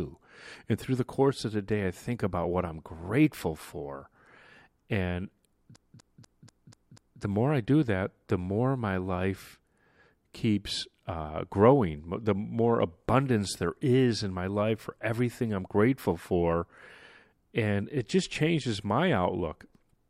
and through the course of the day, I think about what I'm grateful for, and the more I do that, the more my life keeps uh, growing, the more abundance there is in my life for everything I'm grateful for. And it just changes my outlook.